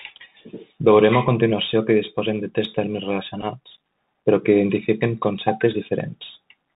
Veurem a continuació que disposem de tres termes relacionats però que identifiquen conceptes diferents.